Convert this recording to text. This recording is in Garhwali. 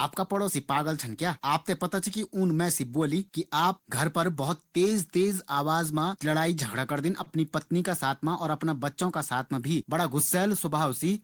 आपका पड़ोसी पागल छन क्या? आप थें पता च ऊन मैं सी बोली कि आप घर मा बहुत तेज-तेज आवाज़ मा लड़ाई झगड़ा करदिन। अपनी पत्नी और अपना बच्चों का साथ मा भी बड़ा गुस्सैल स्वभाव सी